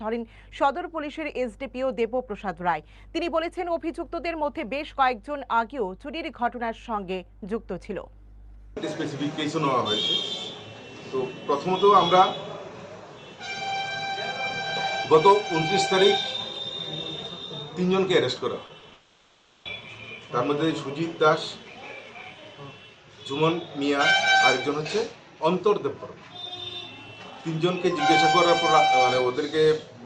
ধরেন সদর পুলিশের এসডিপিও দেবপ্রসাদ রায় তিনি বলেছেন অভিযুক্তদের মধ্যে বেশ কয়েকজন আগেও চুরির ঘটনার সঙ্গে যুক্ত ছিল প্রথমত আমরা গত উনত্রিশ তারিখ তিনজনকে অ্যারেস্ট করা হয় তার মধ্যে সুজিত দাস ঝুমন মিয়া আরেকজন হচ্ছে অন্তর্দেব বর্মা তিনজনকে জিজ্ঞাসা করার পর মানে ওদেরকে